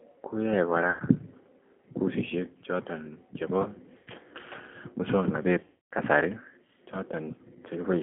koyoe kora kosishek choton chebo muswoknotetab kasari choton chekiboishen